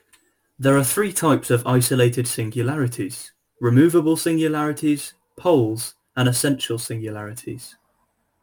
There are three types of isolated singularities: removable singularities, poles and essential singularities.